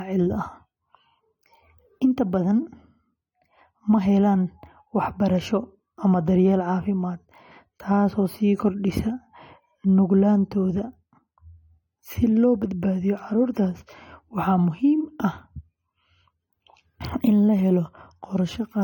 cidla ah. Inta badan ma helaan waxbarasho ama daryeel caafimaad, taasoo sii kordhisa nuglaantooda. Si loo badbaadiyo carruurtaas, waxaa muhiim ah in la helo qorshe